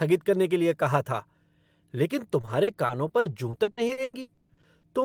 स्थगित करने के लिए कहा था, लेकिन तुम्हारे कानों पर जूँ तक नहीं रेंगी, तुम